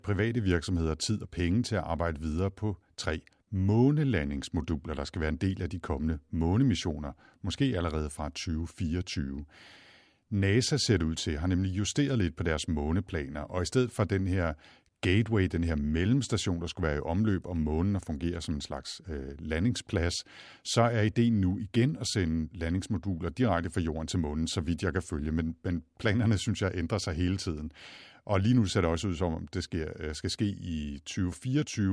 private virksomheder tid og penge til at arbejde videre på tre månelandingsmoduler, der skal være en del af de kommende månemissioner, måske allerede fra 2024. NASA ser det ud til, har nemlig justeret lidt på deres måneplaner, og i stedet for den her Gateway, den her mellemstation, der skulle være i omløb om månen og fungere som en slags øh, landingsplads, så er ideen nu igen at sende landingsmoduler direkte fra jorden til månen, så vidt jeg kan følge, men, men planerne synes jeg ændrer sig hele tiden. Og lige nu ser det også ud som om, det skal, øh, skal ske i 2024,